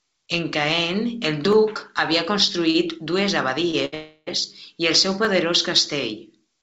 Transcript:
En Caen, el Duc havia construït dues abadies i el seu poderós castell.